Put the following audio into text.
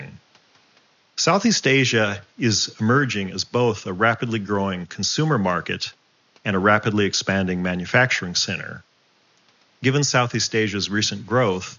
Southeast Asia is emerging as both a rapidly growing consumer market and a rapidly expanding manufacturing center given Southeast Asia's recent growth,